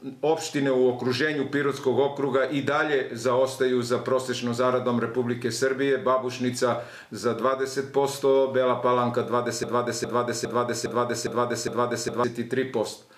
opštine u okruženju Pirotskog okruga i dalje zaostaju za prosečnom zaradom Republike Srbije, Babušnica za 20%, Bela Palanka 23%.